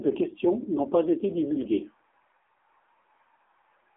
cette question n'ont pas été divulgués.